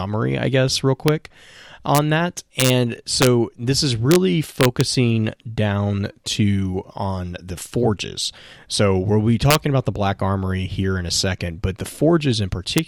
summary, I guess, real quick on that. And so this is really focusing down to on the forges. So we'll be talking about the Black Armory here in a second, but the forges in particular,